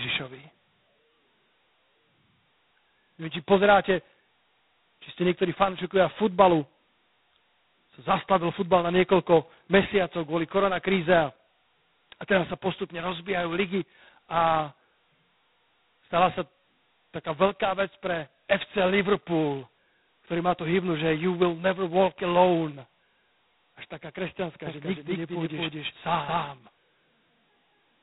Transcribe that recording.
Ježišovi. Neviem, či pozeráte, či ste niektorí fanúšikovia futbalu, sa zastavil futbal na niekoľko mesiacov kvôli koronakríze a, a teraz sa postupne rozbiehajú ligy a stala sa taká veľká vec pre FC Liverpool, ktorý má to hymnu, že you will never walk alone. Až taká kresťanská, že nikdy nepôjdeš sám.